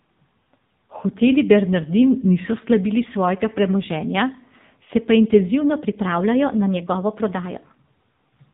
Hoteli Bernardin niso slabili svojega premoženja, se pa intenzivno pripravljajo na njegovo prodajo.